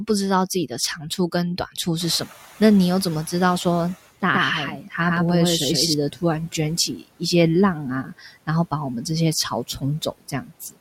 不知道自己的长处跟短处是什么，那你又怎么知道说大海它不会随时的突然卷起一些浪啊，然后把我们这些潮冲走这样子？